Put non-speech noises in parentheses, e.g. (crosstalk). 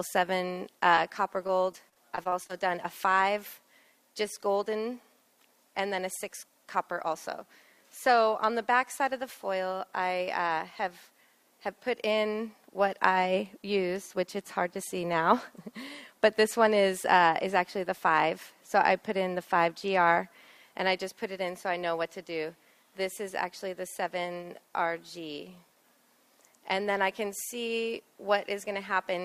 seven uh, copper gold. I've also done a five, just golden, and then a six copper also. So on the back side of the foil, I uh, have have put in what I used, which it's hard to see now, (laughs) but this one is uh, is actually the five. So I put in the five gr, and I just put it in so I know what to do. This is actually the seven rg and then I can see what is going to happen.